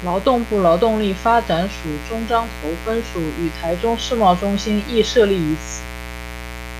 劳动部劳动力发展署中彰投分署与台中世贸中心亦设立于此。